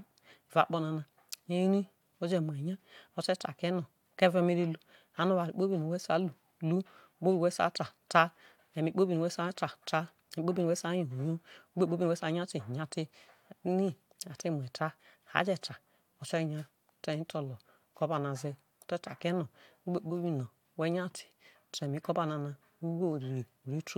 evao akpo̠ nana, eri o̠je̠ mu eya o̠te̠ ta kio̠no ko eve̠ me̠re lu, ote̠ ta kie̠ no̠ oware kpobi whe sai lu oware kpobi whe̠ sa ta ta, e̠me kpobi whe sa ta e̠me kpobi whe sa yo yo egbe kpobi whe sa nya te ya eri ate muo eta aje̠ ta o̠ te nya o̠ te nye to̠lo̠ ukoba na ze o̠te̠ takie̠ no egbe kpobi no whe nya te evere re te owhe o